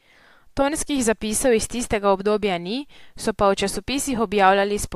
Tonskih zapisov iz tistega obdobja ni, so pa v časopisih objavljali